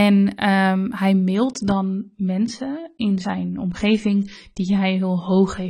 En ehm, hij mailt dan mensen in zijn omgeving die hij heel hoog heeft